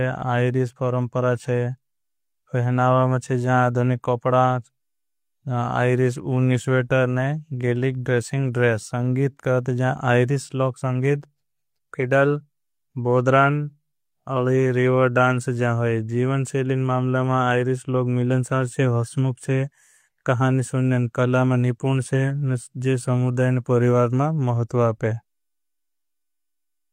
आइरिश। परंपरा छे मे छे जान अधुनी कोपड़ा आयरिश उनी स्वेटर ने। गेलिक ड्रेसिंग ड्रेस कहते जान आयरिश लोग संगीत फिडल। बोधरान अलही रीवर डांस जान है शैली ने मामला मा आयरिश लोग मिलनसार चे होसमुक चे कहानी सुन नेन कलाम निपून शे नस्जी समुदाईन पोरिवार्मा महत्वापे।